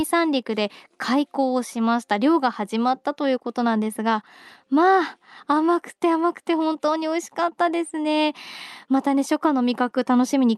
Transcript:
三陸で開港をしました漁が始まったということなんですがまあ甘くて甘くて本当に美味しかったですねまたね初夏の味覚楽しみに行